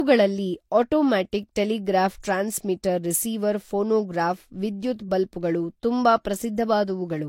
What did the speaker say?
ಅವುಗಳಲ್ಲಿ automatic telegraph transmitter receiver phonograph ವಿದ್ಯುತ್ ಬಲ್ಪುಗಳು ತುಂಬಾ ಪ್ರಸಿದ್ಧವಾದವುಗಳು